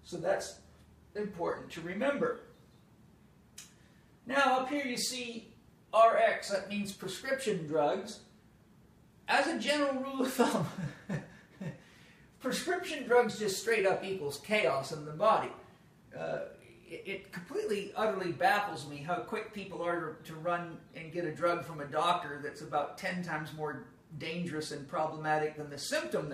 So that's important to remember. Now, up here you see RX, that means prescription drugs. As a general rule of thumb, prescription drugs just straight up equals chaos in the body. Uh, it completely, utterly baffles me how quick people are to run and get a drug from a doctor that's about 10 times more dangerous and problematic than the symptom